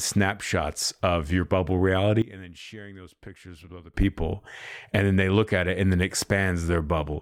snapshots of your bubble reality and then sharing those pictures with other people. And then they look at it and then it expands their bubble.